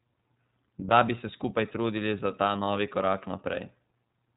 Da bi se skupaj trudili za ta novi korak naprej.